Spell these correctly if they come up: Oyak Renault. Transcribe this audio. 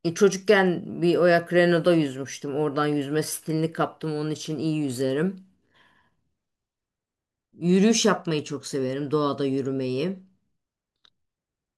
e, çocukken bir Oyak Renault'da yüzmüştüm. Oradan yüzme stilini kaptım. Onun için iyi yüzerim. Yürüyüş yapmayı çok severim. Doğada yürümeyi.